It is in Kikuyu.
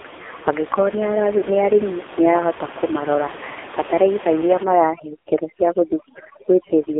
angĩkoro nĩ arĩmi nĩ arahota kũmarora, bataraitha iria marahengerwo ciagũthiĩ gũitĩrĩria